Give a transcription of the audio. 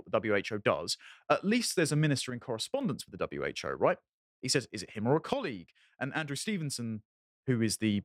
what the WHO does. At least there's a minister in correspondence with the WHO, right? He says, is it him or a colleague? And Andrew Stephenson, who is the